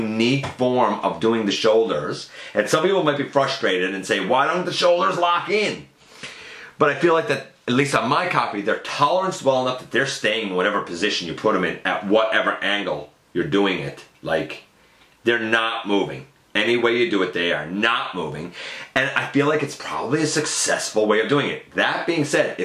unique form of doing the shoulders. And some people might be frustrated and say, why don't the shoulders lock in? But I feel like that, at least on my copy, they're tolerant well enough that they're staying in whatever position you put them in at whatever angle you're doing it. Like, they're not moving any way you do it, they are not moving. And I feel like it's probably a successful way of doing it. That being said,